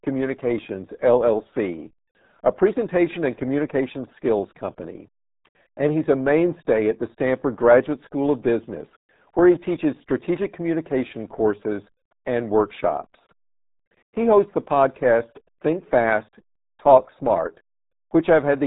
Communications LLC, a presentation and communication skills company. And he's a mainstay at the Stanford Graduate School of Business, where he teaches strategic communication courses and workshops. He hosts the podcast Think Fast, Talk Smart, which I've had